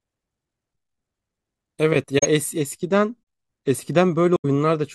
Evet ya es eskiden eskiden böyle oyunlar da